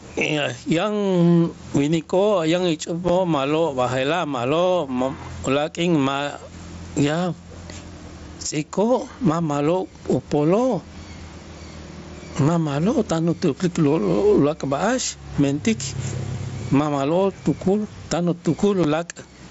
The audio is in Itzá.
yan winikoo', yan ixch'upoo' ma'lo' b'aje'laj ma'lo' ma ulaak' k'in ma' yaab' tz'ikoo' ma' ma'lo' upoloo' ma' ma'lo' tan utuklik ulaak' b'a'ax mentik ma' ma'lo' tukul tan utukul ulaak'